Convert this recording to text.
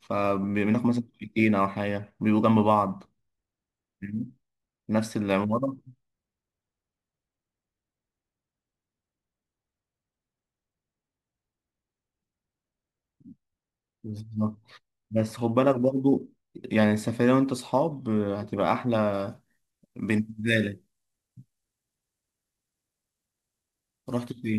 فبناخد مثلا بيتين أو حاجة بيبقوا جنب بعض فاهم؟ نفس العمارة بالظبط بس خد بالك برضو يعني السفرية وأنت أصحاب هتبقى أحلى بالنسبة رحت فين؟